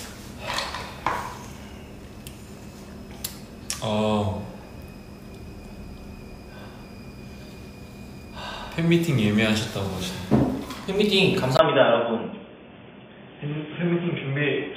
아. 팬미팅 예매하셨다고 하시네 팬미팅 감사합니다 여러분 팬, 팬미팅 준비